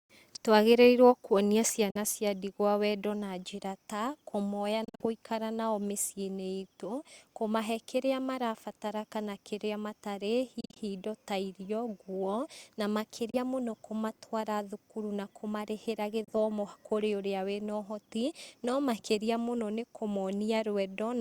Twagĩrĩrwo kũonia ciana cia ndigwa wendo na njĩra ta; kũmoya na gũikara nao miciĩ-inĩ itũ, kũmahe kĩrĩa marabatara kana kĩrĩa matarĩ, hihi indo ta irio ngũo na makĩria mũno kũmatwara thukuru na kũmarĩhĩra gĩthomo kũrĩ ũrĩa wĩna ũhoti, no makĩrĩa mũno kũmonia rwendo